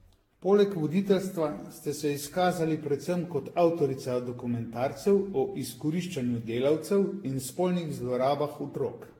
Poleg voditeljstva ste se izkazali predvsem kot avtorica dokumentarcev o izkoriščanju delavcev in spolnih zlorabah otrok.